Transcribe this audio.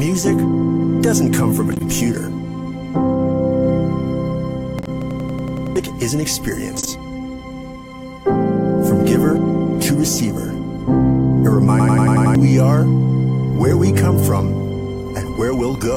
Music doesn't come from a computer. Music is an experience. From giver to receiver, it reminds we are, where we come from, and where we'll go.